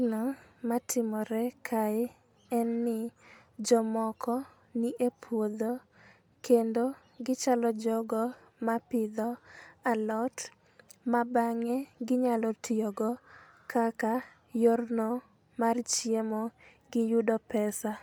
Gino matimore kae en ni jomoko nie puodho kendo gichalo jogo mapidho alot ma bang'e ginyalo tiyo go kaka yorno mar chiemo gi yudo pesa